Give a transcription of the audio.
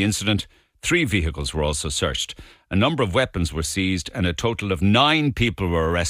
incident. Three vehicles were also searched. A number of weapons were seized, and a total of nine people were